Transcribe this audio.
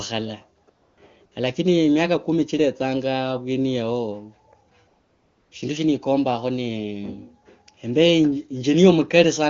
ovukhala. Lakini miaka kumi chiletsanga avweni yao shindu sha nikombanga ni embe. Engineer mukali sana